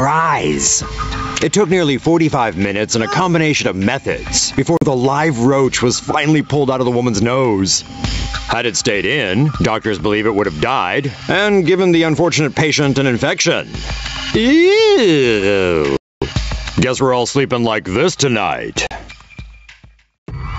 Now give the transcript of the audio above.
her eyes. It took nearly 45 minutes and a combination of methods before the live roach was finally pulled out of the woman's nose. Had it stayed in, doctors believe it would have died and given the unfortunate patient an infection. Ew. Guess we're all sleeping like this tonight.